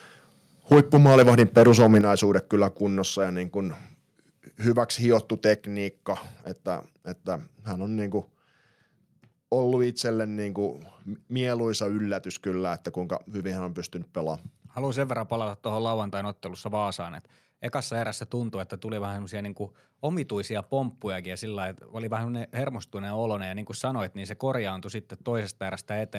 huippumaalivahdin perusominaisuudet kyllä kunnossa ja niin kuin hyväksi hiottu tekniikka, että, että hän on niin kuin ollut itselle niin kuin mieluisa yllätys kyllä, että kuinka hyvin hän on pystynyt pelaamaan. Haluan sen verran palata tuohon lauantain ottelussa Vaasaan, että ekassa erässä tuntui, että tuli vähän semmoisia niin omituisia pomppujakin ja sillä että oli vähän hermostuneen oloinen ja niin kuin sanoit, niin se korjaantui sitten toisesta erästä